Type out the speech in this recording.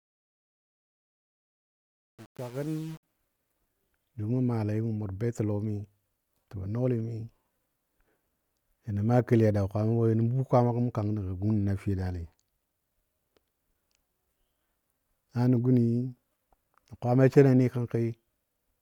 n tikəgagən jʊ mə maalei mʊr betəlɔmi təbo nɔɔlimi sənə maa keli. a daa Kwaama woi nən buu Kwaama gəm kang da ga gung nən a fiyodəli. A nə guni nə kwama shenani kənki,